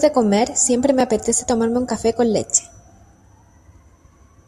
de comer siempre me apetece tomarme un café con leche.